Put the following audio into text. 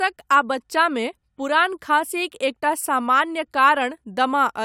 आ बच्चामे, पुरान खाँसीक एकटा सामान्य कारण, दमा